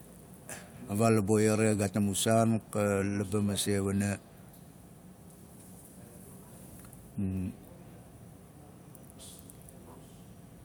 a vaal a boi xari xa gaat a mu saan ka laba masei